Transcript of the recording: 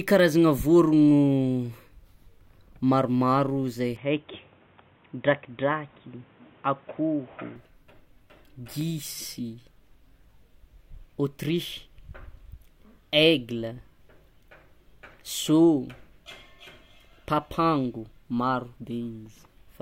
karazana vorogno maromaro zay heky: drakidraky, akoho, gisy, ôtrisy, aigla, sogno, papango, maro be izy